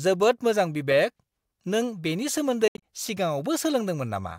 जोबोद मोजां बिबेक! नों बेनि सोमोन्दै सिगाङावबो सोलोंदोंमोन नामा!